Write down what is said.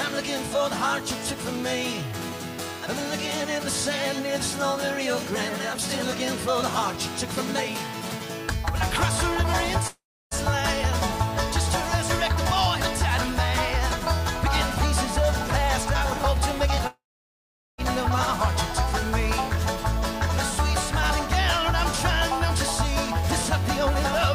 I'm looking for the heart you took from me. I've been looking in the sand, it's not the Rio Grande. I'm still looking for the heart you took from me. When I cross the river into lawless land.